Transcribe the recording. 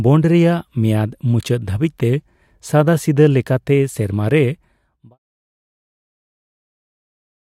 bond ᱨᱮᱭᱟᱜ ᱢᱮᱭᱟᱫ ᱢᱩᱪᱟᱹᱫ ᱫᱷᱟᱹᱵᱤᱡ ᱛᱮ ᱥᱟᱫᱟᱥᱤᱫᱟᱹ ᱞᱮᱠᱟᱛᱮ ᱥᱮᱨᱢᱟᱨᱮ ᱵᱟᱨᱫᱷᱟᱣ ᱥᱩᱫ ᱛᱮ ᱟᱢ ᱠᱟᱣᱰᱤᱢ ᱧᱟᱢᱟ